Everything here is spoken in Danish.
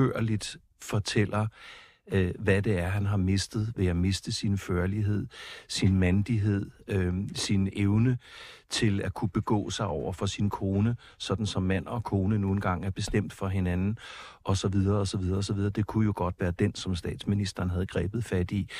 udførligt fortæller øh, hvad det er, han har mistet ved at miste sin førlighed, sin mandighed, øh, sin evne til at kunne begå sig over for sin kone, sådan som mand og kone nu engang er bestemt for hinanden, og så videre, og så videre, og så videre. Det kunne jo godt være den, som statsministeren havde grebet fat i,